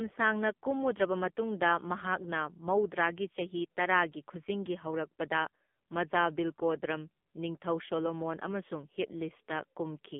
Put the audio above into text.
ꯁꯥꯡꯅ ꯀꯨꯝꯃꯨꯗ꯭ꯔꯕ ꯃꯇꯨꯡꯗ ꯃꯍꯥꯛꯅ ꯃꯧꯗ꯭ꯔꯥꯒꯤ ꯆꯍꯤ ꯇꯔꯥꯒꯤ ꯈꯨꯖꯤꯡꯒꯤ ꯍꯧꯔꯛꯄꯗ ꯃꯓꯥꯚꯤꯜꯀꯣꯗꯔꯝ, ꯅꯤꯡꯊꯧ ꯁꯣꯂꯣꯃꯣꯟ ꯑꯃꯁꯨꯡ ꯍꯤꯠꯂꯤꯁꯇ ꯀꯨꯝꯈꯤ꯫